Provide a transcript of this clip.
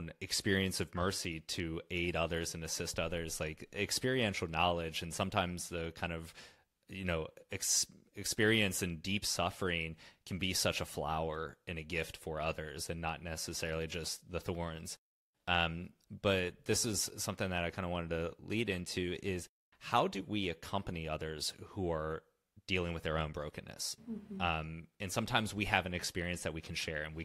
experience of mercy to aid others and assist others like experiential knowledge and sometimes the kind of you know ex- experience and deep suffering can be such a flower and a gift for others and not necessarily just the thorns um, but this is something that i kind of wanted to lead into is how do we accompany others who are dealing with their own brokenness. Mm-hmm. Um, and sometimes we have an experience that we can share and we